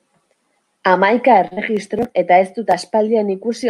Hamaika erregistro eta ez dut aspaldian ikusi